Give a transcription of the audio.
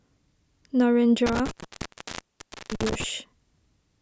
Narendra Peyush